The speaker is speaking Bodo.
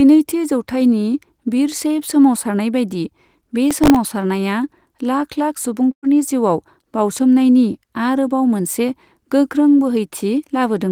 जिनैथि जौथाइनि बिरशैब सोमावसारनायबायदि, बे सोमावसारनाया लाख लाख सुबुंफोरनि जिउआव बाउसोमनायनि आरोबाव मोनसे गोख्रों बोहैथि लाबोदोंमोन।